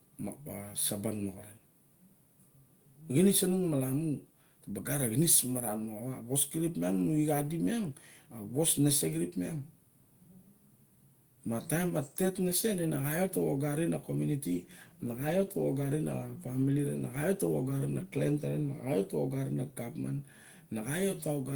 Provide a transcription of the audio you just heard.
mopa sabalolo. Kinis sa nung malamu na ta ba gat a kinis maran moxawa a vos kirip miang nu i cha di miang. A tet nenese ire na kaat ta ogarin a community. Na kaat ta wa ogarin a famili ren, na kaat ta wa ogarin a clan taren, na kaat ta wa agarin a dan taren na kaat ta wa ogarin garman, na kaat ta wa